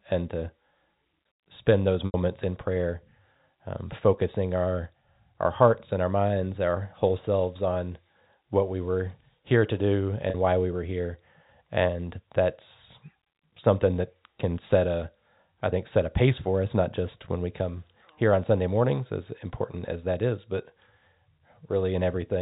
and to spend those moments in prayer, um, focusing our our hearts and our minds, our whole selves on what we were here to do and why we were here, and that's something that can set a, I think, set a pace for us. Not just when we come here on Sunday mornings, as important as that is, but really in everything